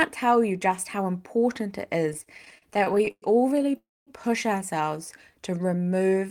tell you just how important it is that we all really push ourselves to remove